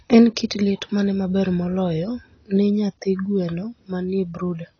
En kit liet mane maber moloyo ne nyathi gweno manie brooder?